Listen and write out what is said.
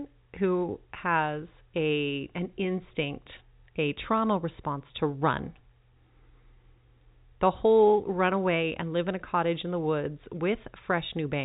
who has a an instinct, a trauma response to run, the whole run away and live in a cottage in the woods with fresh new